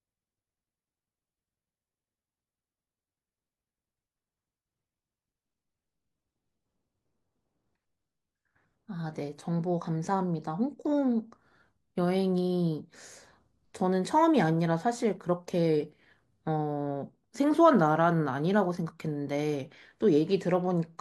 아, 네, 정보 감사합니다. 홍콩 여행이 저는 처음이 아니라 사실 그렇게 어, 생소한 나라는 아니라고 생각했는데, 또 얘기 들어보니까,